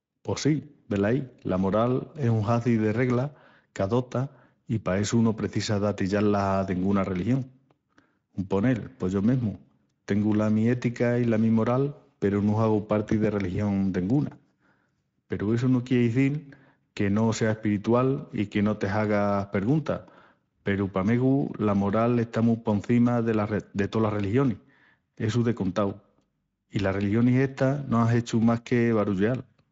Pos sí, velaí. la moral es un haci de reglas qu'adotas i pa essu no precisas d'atillá-las a denguna religión. Un ponel, pos yo mesmu, tengu la mi ética i la mi moral peru no hagu parti de religión denguna. Peru essu no quieri izil que no sea espiritual i que no te hagas preguntas peru pa megu la moral está mu por cima de tolas religionis, essu de contau. I las religionis estas no án hechu más que barulleal.